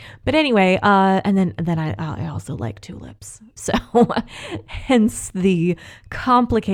But anyway, uh, and then then I, I also like tulips, so hence the complicated,